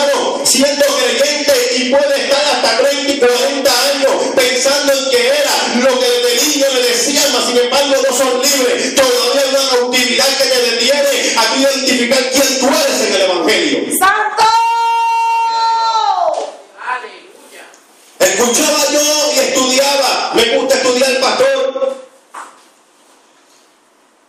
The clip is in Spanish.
humano, siendo creyente y puede estar hasta